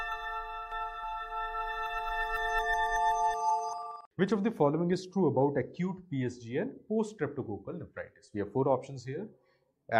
Which of the following is true about acute PSGN post-streptococcal nephritis? We have four options here